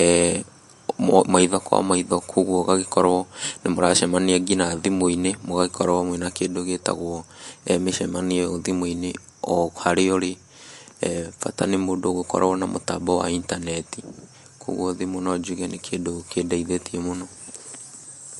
maitho kwa maitho kuoguo ũgagĩkorwo nĩmũracemania nginya thimũ-inĩ mũgagĩkorwo mwĩna kĩndũ gĩtagwo mĩcemanio ĩyo thimũ-inĩ o harĩa ũrĩ, bata nĩ mũndũ gũkorwo na mũtambo wa intaneti, kuoguo thimũ no njuge nĩ kĩndũ kĩndeithĩtie mũno.